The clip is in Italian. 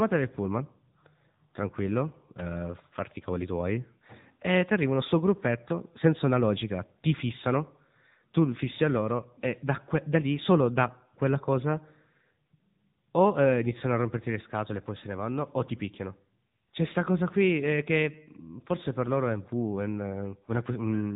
del pullman, tranquillo, eh, farti i cavoli tuoi, e ti arriva uno sto gruppetto senza una logica, ti fissano, tu fissi a loro e da, que- da lì, solo da quella cosa, o eh, iniziano a romperti le scatole e poi se ne vanno, o ti picchiano. C'è sta cosa qui eh, che forse per loro è un po' una, una,